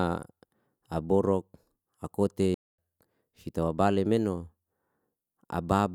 aborok, akote hituawa bale meno. Ababa,